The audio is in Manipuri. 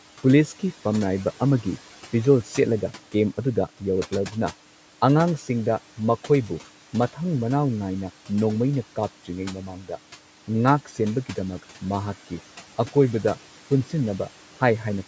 ꯄꯨꯂꯤꯁꯀꯤ ꯐꯝꯅꯥꯏꯕ ꯑꯃꯒꯤ ꯐꯤꯖꯣꯜ ꯁꯦꯠꯂꯒ ꯀꯦꯝꯞ ꯑꯗꯨꯗ ꯌꯧꯔꯛꯂꯗꯨꯅ, ꯑꯉꯥꯡꯁꯤꯡꯗ ꯃꯈꯣꯏꯕꯨ ꯃꯊꯪ ꯃꯅꯥꯎ ꯅꯥꯏꯅ ꯅꯣꯡꯃꯩꯅ ꯀꯥꯞꯇ꯭ꯔꯤꯉꯩ ꯃꯃꯥꯡꯗ ꯉꯥꯛꯁꯦꯟꯅꯕꯒꯤꯗꯃꯛ ꯃꯍꯥꯛꯀꯤ ꯑꯀꯣꯏꯕꯗ ꯄꯨꯟꯁꯤꯟꯅꯕ ꯍꯥꯏ ꯍꯥꯏꯅ